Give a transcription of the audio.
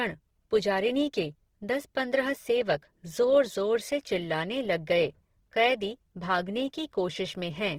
पुजारिनी के, दसपंद्रह सेवक, ज़ोर ज़ोर से चिल्लाने लग गये, क़ैदी, भागने की कोशिश में हैं